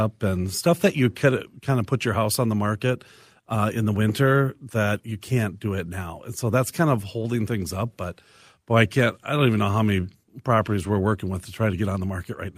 up and stuff that you could kind of put your house on the market uh, in the winter that you can't do it now. And so that's kind of holding things up. But boy, I can't. I don't even know how many properties we're working with to try to get on the market right